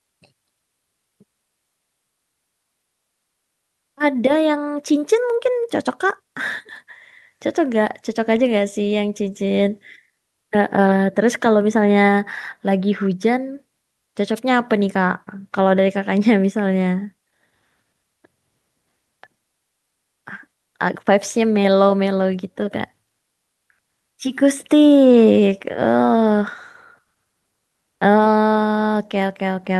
ada yang cincin mungkin cocok kak, cocok gak? Cocok aja gak sih yang cincin? Heeh, Terus kalau misalnya lagi hujan, cocoknya apa nih kak? Kalau dari kakaknya misalnya, ah, vibes-nya mellow-mellow gitu kak. Ciku stick. Oh, oh, oke oke oke